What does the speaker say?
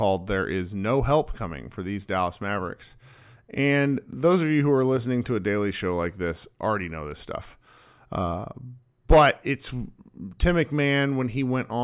called There Is No Help Coming for These Dallas Mavericks. And those of you who are listening to a daily show like this already know this stuff. Uh, but it's Tim MacMahon when he went